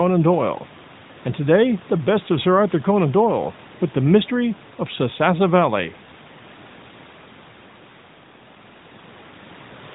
Conan Doyle. And today, the best of Sir Arthur Conan Doyle with the mystery of Sasassa Valley.